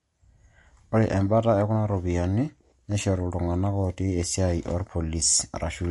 Ore embata e kuna ropiyiani neishori iltung'anka ooti esiai orpolisi/iljeshi